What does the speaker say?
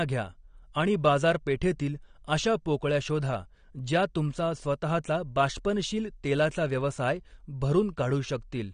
घ्या आणि बाजारपेठेतील अशा पोकळ्या शोधा, ज्या तुमचा स्वतःचा बाष्पनशील तेलाचा व्यवसाय भरून काढू शकतील.